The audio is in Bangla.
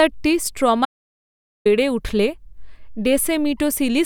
আলসারটি স্ট্রমার বেড়ে উঠলে ডেসেমিটোসিলিস